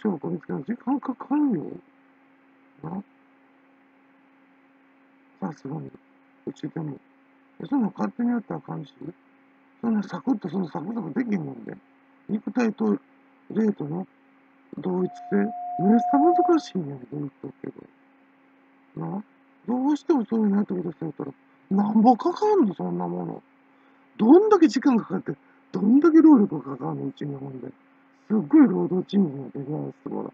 証拠見つける時間かかるよ。な。さすがに、うちでも。そんな勝手にやったら感じし。そんなサクッとそのサクサクできんもんで。肉体と霊との同一性、めっちゃ難しいねん、ど言っくけど。な。どうしてもそういうのってことするたらなんぼかかんのそんなものどんだけ時間かかってどんだけ労力がかかるのうちに本ですっごい労働賃金が出きないですもら